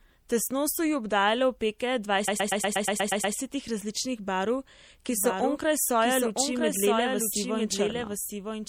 Tesno so ju obdajale opeke dvajsetih različnih barv, ki so onkraj soja luči medlele v sivo in črno.